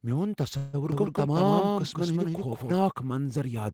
میون تصوٗر گو تمام قٕسمن ہندِ خوفناك منظر یاد